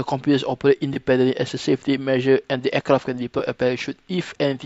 computers operate independently as a safety measure and the aircraft can deploy a parachute if anything